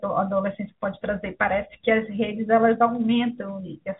ado- a adolescência pode trazer. Parece que as redes elas aumentam essa